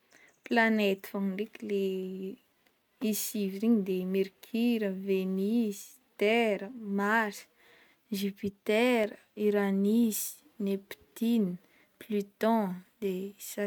planete fogna ndraiky le sivy regny de merkira, venis, tera, mars, jupitera, uranisy, neptina, pluton de